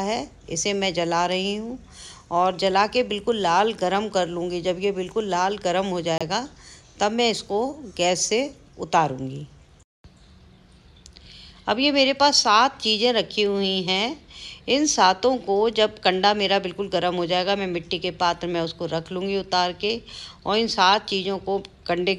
है इसे मैं जला रही हूँ और जला के बिल्कुल लाल गरम कर लूँगी जब ये बिल्कुल लाल गरम हो जाएगा तब मैं इसको गैस से उतारूंगी अब ये मेरे पास सात चीज़ें रखी हुई हैं इन सातों को जब कंडा मेरा बिल्कुल गर्म हो जाएगा मैं मिट्टी के पात्र में उसको रख लूँगी उतार के और इन सात चीज़ों को कंडे